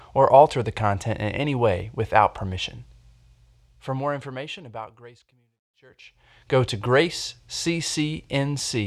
or alter the content in any way without permission. For more information about Grace Community Church, go to graceccnc.org.